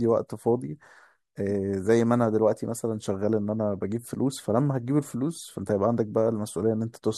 وقت فاضي آه، زي ما انا دلوقتي مثلا شغال ان انا بجيب فلوس فلما هتجيب الفلوس فانت هيبقى عندك بقى المسؤولية ان انت تصرف